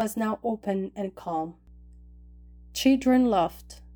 was now open and calm. Children laughed,